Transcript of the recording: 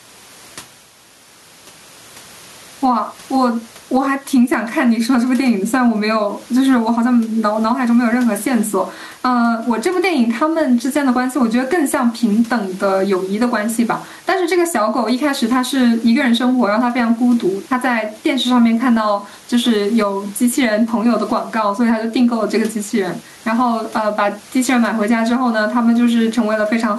哇，我我还挺想看你说这部电影的虽然我没有，就是我好像脑脑海中没有任何线索。呃，我这部电影他们之间的关系，我觉得更像平等的友谊的关系吧。但是这个小狗一开始它是一个人生活，然后它非常孤独。它在电视上面看到就是有机器人朋友的广告，所以它就订购了这个机器人。然后呃，把机器人买回家之后呢，他们就是成为了非常